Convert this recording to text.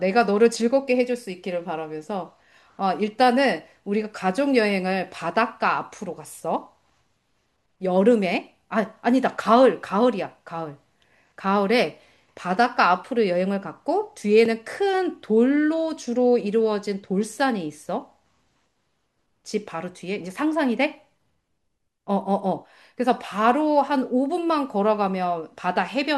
내가 너를 즐겁게 해줄 수 있기를 바라면서. 어, 일단은 우리가 가족 여행을 바닷가 앞으로 갔어. 여름에. 아, 아니다. 가을. 가을이야. 가을. 가을에 바닷가 앞으로 여행을 갔고 뒤에는 큰 돌로 주로 이루어진 돌산이 있어. 집 바로 뒤에. 이제 상상이 돼? 어, 어, 어. 그래서 바로 한 5분만 걸어가면 바다 해변을